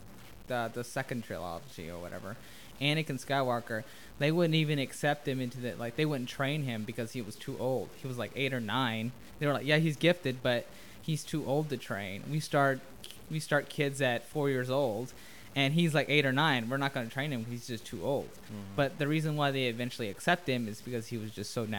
the the second trilogy or whatever, Anakin Skywalker, they wouldn't even accept him into the like they wouldn't train him because he was too old. He was like eight or nine. They were like, yeah, he's gifted, but he's too old to train. We start we start kids at four years old, and he's like eight or nine. We're not going to train him because he's just too old. Mm-hmm. But the reason why they eventually accept him is because he was just so